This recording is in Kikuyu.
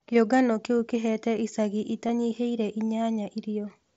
Kĩũngano kĩũ kĩhete icagi itanyihĩire īnyanya īrīo